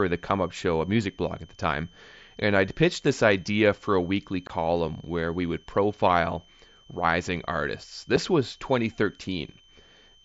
the Come Up Show, a music blog at the time, and I'd pitched this idea for a weekly column where we would profile rising artists. This was 2013.